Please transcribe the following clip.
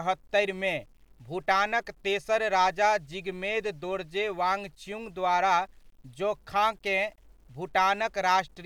एकहत्तरिमे, भुटानक तेसर राजा जिगमेद दोर्जे वाङछ्युग द्वारा जोङ्खाकेँ, भुटानक राष्ट्रीय